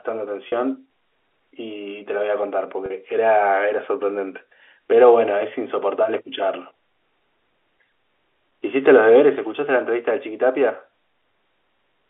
prestando atención. y te lo voy a contar porque era, era sorprendente. Pero bueno, es insoportable escucharlo. ¿Hiciste los deberes? ¿Escuchaste la entrevista de Chiquitapia?